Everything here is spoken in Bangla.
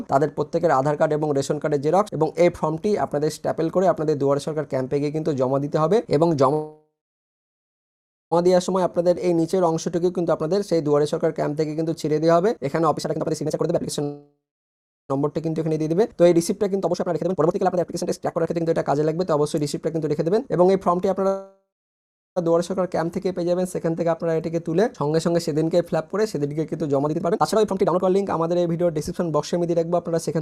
তাদের প্রত্যেকের আধার কার্ড এবং রেশন কার্ডের জেরক্স এবং এই ফর্মটি আপনাদের স্ট্যাপেল করে আপনাদের দুয়ারে সরকার ক্যাম্পে গিয়ে কিন্তু জমা দিতে হবে এবং জমা দেওয়ার সময় আপনাদের এই নিচের অংশটুকু কিন্তু আপনাদের সেই দুয়ারে সরকার ক্যাম্প থেকে কিন্তু ছিঁড়ে দেওয়া হবে এখানে অফিসাররা কিন্তু আপনাদের সিগনেচার করে দেবে অ্যাপ্লিকেশন নম্বরটা কিন্তু এখানে দিয়ে দেবে তো এই রিসিপ্টটা কিন্তু অবশ্যই আপনারা রেখে দেবেন পরবর্তীকালে আপনাদের অ্যাপ্লিকেশনটা ট্র্যাক করার ক্ষেত্রে কিন্তু এটা কাজে লাগবে তো অবশ্যই রিসিপ্টটা কিন্তু রেখে দেবেন এবং এই ফর্মটি আপনারা দুয়ারে সরকার ক্যাম্প থেকে পেয়ে যাবেন সেখান থেকে আপনারা এটাকে তুলে সঙ্গে সঙ্গে সেদিনকে ফিল করে সেদিনকে কিন্তু জমা দিয়ে দিতে পারবেন তাছাড়াও এই ফর্মটি ডাউনলোড করার লিঙ্ক আমাদের এই ভিডিওর ডিসক্রিপশন বক্সে আমি দিয়ে রাখবো আপনারা সেখান